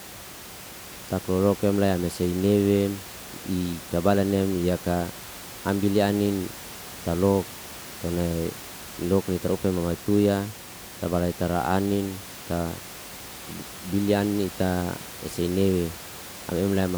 tak lolok emsem mese niwem ikabala nem yaka ambil yanin, talohuk tunai loukni tarufe mamatuya, tabalay tara anin, ta bilya meta ese newe, au emlem